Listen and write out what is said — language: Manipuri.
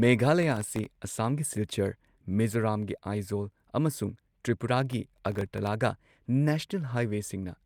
ꯃꯦꯘꯥꯂꯌꯥ ꯑꯁꯤ ꯑꯁꯥꯝꯒꯤ ꯁꯤꯜꯆꯔ, ꯃꯤꯖꯣꯔꯥꯝꯒꯤ ꯑꯥꯏꯖꯣꯜ ꯑꯃꯁꯨꯡ ꯇ꯭ꯔꯤꯄꯨꯔꯥꯒꯤ ꯑꯒꯔꯇꯂꯥꯒ ꯅꯦꯁꯅꯦꯜ ꯍꯥꯏꯋꯦꯁꯤꯡꯅ